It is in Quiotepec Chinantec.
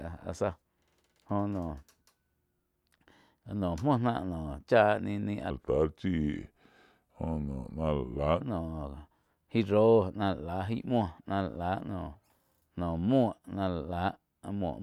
áh záh joh naum muo náh noh cháh ni altar chí jo noh náh lá láh noh aig róh náh láh lá jai muo náh lá la noh muo náh lá láh